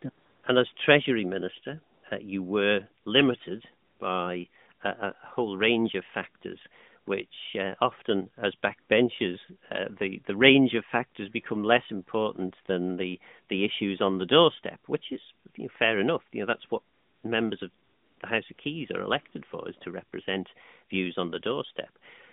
needed. And as Treasury Minister, uh, you were limited by a, a whole range of factors which uh, often as backbenchers, uh, the, the range of factors become less important than the, the issues on the doorstep, which is you know, fair enough. You know, that's what members of the House of Keys are elected for, is to represent views on the doorstep.